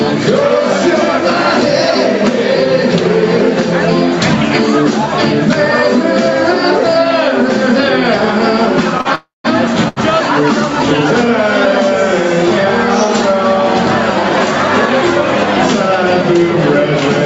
We're just